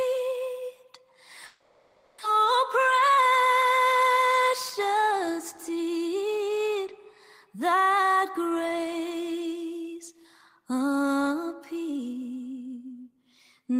the